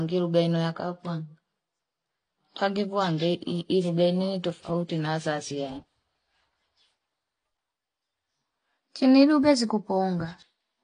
luga ina ya kavwanga. Kwa givwanga i luga ini tofauti na zazi wangu. Chiniluga zikuponga,